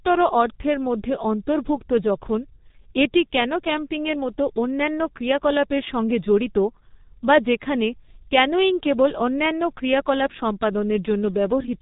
অর্থের মধ্যে অন্তর্ভুক্ত যখন, এটি ক্যানো ক্যাম্পিংয়ের মতো অন্যান্য ক্রিয়াকলাপের সঙ্গে জড়িত, বা যেখানে ক্যানোয়িং কেবল অন্যান্য ক্রিয়াকলাপ সম্পাদনের জন্য ব্যবহৃত